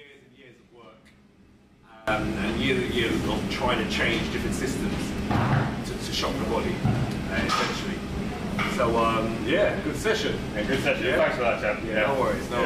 um, and years and years of trying to change different systems to, to shock the body, uh, essentially. So um, yeah, good session. Yeah, good session. Yeah. Thanks for that, champ. Yeah, yeah. no worries, no yeah.